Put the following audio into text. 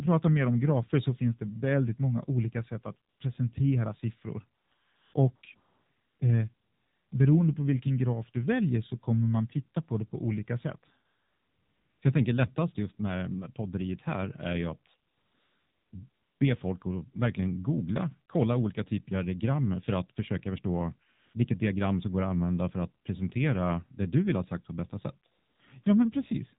pratar mer om grafer så finns det väldigt många olika sätt att presentera siffror. Och eh, beroende på vilken graf du väljer så kommer man titta på det på olika sätt. Så jag tänker lättast just med podderiet här är ju att be folk att verkligen googla, kolla olika typer av diagram för att försöka förstå vilket diagram som går att använda för att presentera det du vill ha sagt på bästa sätt. Ja, men precis.